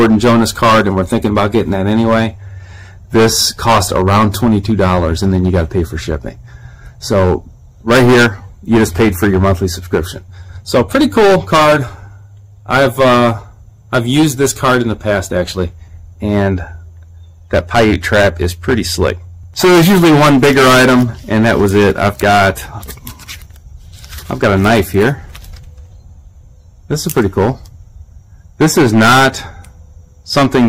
Jordan Jonas card and we're thinking about getting that anyway, this costs around $22 and then you got to pay for shipping. So right here, you just paid for your monthly subscription. So pretty cool card. I've uh, I've used this card in the past actually, and that Paiute trap is pretty slick. So there's usually one bigger item, and that was it. I've got I've got a knife here. This is pretty cool. This is not something